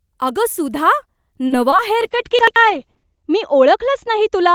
अगं सुधा, नवा हेअरकट की काय! मी ओळखलंच नाही की तुला!